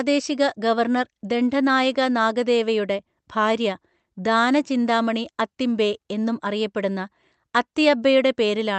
പ്രാദേശിക ഗവർണർ ദണ്ഡനായക നാഗദേവയുടെ ഭാര്യ ദാനചിന്താമണി അത്തിംബെ എന്നും അറിയപ്പെടുന്ന അത്തിയബ്ബെയുടെ പേരിലാണ്